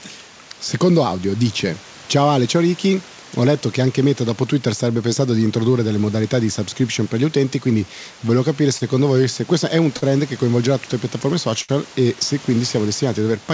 Secondo audio dice, ciao Ale, ciao Ricky, ho letto che anche Meta dopo Twitter sarebbe pensato di introdurre delle modalità di subscription per gli utenti, quindi volevo capire secondo voi se questo è un trend che coinvolgerà tutte le piattaforme social e se quindi siamo destinati a dover